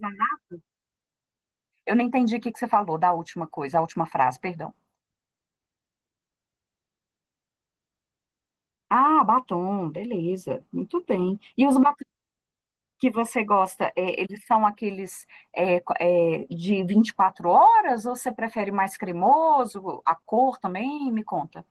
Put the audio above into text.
artesanato, eu não entendi o que que você falou da última coisa, a última frase, perdão. Ah, batom, beleza, muito bem. E os batons que você gosta, é, eles são aqueles é, co- é, de 24 horas ou você prefere mais cremoso? A cor também? Me conta.